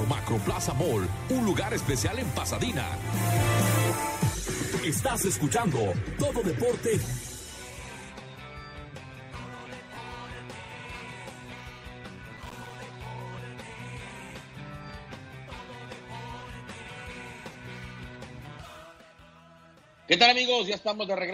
Macro Plaza Mall, un lugar especial en Pasadena. Estás escuchando Todo Deporte ¿Qué tal amigos? Ya estamos de